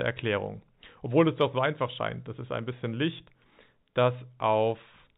Erklärung. Obwohl es doch so einfach scheint. Das ist ein bisschen Licht, das auf